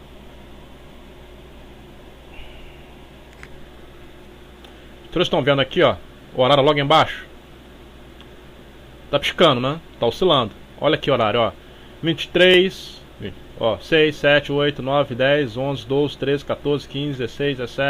Vocês estão vendo aqui, ó, o horário logo embaixo. Tá piscando, né? Tá oscilando. Olha aqui o horário, ó. 23, Ó, 6, 7, 8, 9, 10, 11, 12, 13, 14, 15, 16, 17,